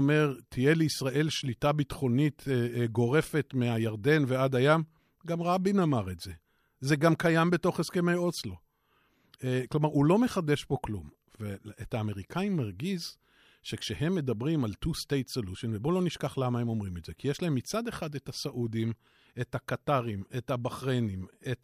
אומר, תהיה לישראל שליטה ביטחונית אה, גורפת מהירדן ועד הים, גם רבין אמר את זה. זה גם קיים בתוך הסכמי אוסלו. כלומר, הוא לא מחדש פה כלום. ואת האמריקאים מרגיז שכשהם מדברים על two-state solution, ובואו לא נשכח למה הם אומרים את זה, כי יש להם מצד אחד את הסעודים, את הקטרים, את הבחרנים, את